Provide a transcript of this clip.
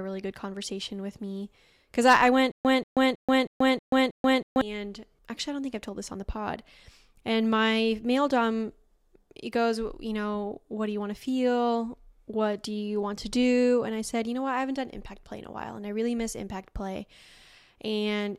really good conversation with me because I, I went and actually I don't think I've told this on the pod. And my male dom, he goes, you know, what do you want to feel? What do you want to do? And I said, you know what? I haven't done impact play in a while, and I really miss impact play. And